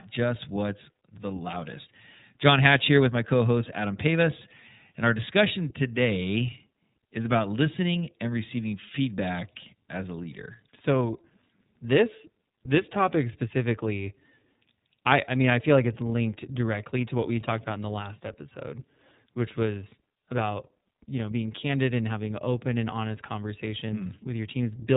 just what's the loudest. John Hatch here with my co host, Adam Pavis. And our discussion today is about listening and receiving feedback as a leader. So, this this topic specifically I, I mean I feel like it's linked directly to what we talked about in the last episode, which was about you know being candid and having open and honest conversations mm. with your teams